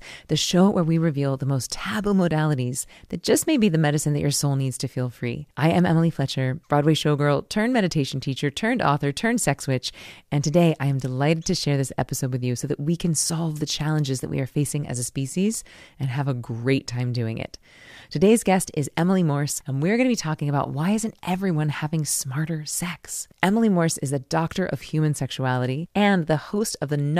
The show where we reveal the most taboo modalities that just may be the medicine that your soul needs to feel free. I am Emily Fletcher, Broadway showgirl, turned meditation teacher, turned author, turned sex witch, and today I am delighted to share this episode with you so that we can solve the challenges that we are facing as a species and have a great time doing it. Today's guest is Emily Morse, and we're going to be talking about why isn't everyone having smarter sex? Emily Morse is a doctor of human sexuality and the host of the number